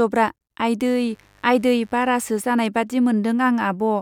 जब्रा आयदै आयदै बारासो जानाय बादि मोन्दों आं आबः.